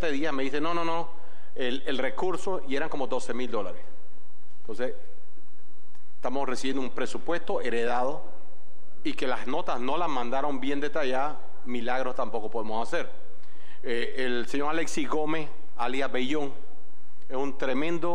días, me dice, no, no, no, el, recurso y eran como 12 mil dólares. Entonces, estamos recibiendo un presupuesto heredado y que las notas no las mandaron bien detalladas, milagros tampoco podemos hacer. Eh, el señor Alexis Gómez, alias Bellón, es un tremendo